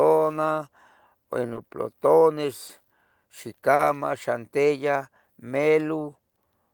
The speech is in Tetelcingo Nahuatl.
manzonah, inun plotones, xicamah, xantiyah, melun